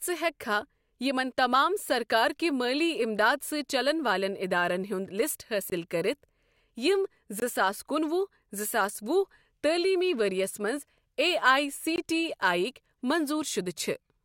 ژٕ ہیٚککھا یِمَن تمام سرکار کہِ مٲلی اِمداد سۭتؠ چَلن والٮ۪ن ادارن ہُنٛد لسٹ حٲصِل کٔرتھ یِم زٕ ساس کُنہٕ وُہ زٕ ساس وُہ تٲلیٖمی ؤرۍ یَس مَنٛز A I C T E یٕکۍ منظوٗر شُدٕ چھِ؟